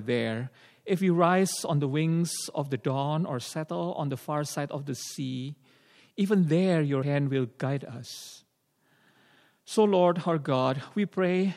there. If we rise on the wings of the dawn or settle on the far side of the sea, even there your hand will guide us. So, Lord our God, we pray